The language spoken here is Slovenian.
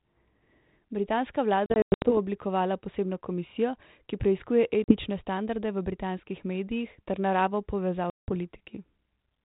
Britanska vlada je zato oblikovala posebno komisijo, ki preiskuje etične standarde v britanskih medijih ter naravo povezav politiki.